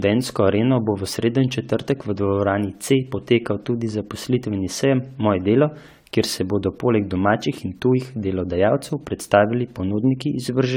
Študentsko areno bo v sredo in četrtek v dvorani C potekal tudi zaposlitveni sejem Moje delo, kjer se bodo poleg domačih in tujih delodajalcev predstavili ponudniki izobraževanj.